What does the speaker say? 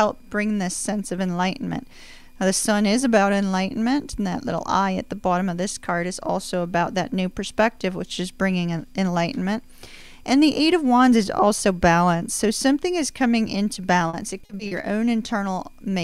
help bring this sense of enlightenment now, the sun is about enlightenment, and that little eye at the bottom of this card is also about that new perspective, which is bringing enlightenment. And the Eight of Wands is also balance. So something is coming into balance. It could be your own internal